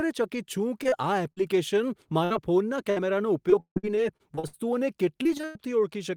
આશ્ચર્યચકિત છું કે આ એપ્લિકેશન મારા ફોનના કેમેરાનો ઉપયોગ કરીને વસ્તુઓને કેટલી ઝડપથી ઓળખી શકે